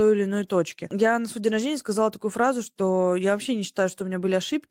той или иной точке. Я на свой день рождения сказала такую фразу, что я вообще не считаю, что у меня были ошибки,